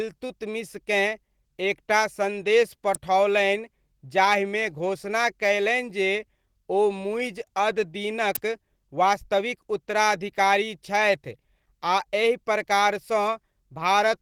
इल्तुतमिशकेँ एकटा सन्देश पठओलनि जाहिमे घोषणा कयलनि जे ओ मुइज़ अद दीनक वास्तविक उत्तराधिकारी छथि आ एहि प्रकारसँ भारतमे